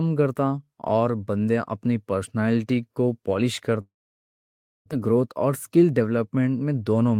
کم کرتا اور بندہ اپنی پرسنالٹی کو پالش کرتا۔ گروتھ اور سکل ڈیولپمنٹ میں دونوں